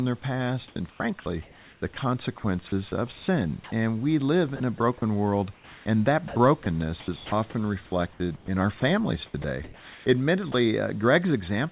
their past, and frankly, the consequences of sin. And we live in a broken world, and that brokenness is often reflected in our families today. Admittedly, uh, Greg's example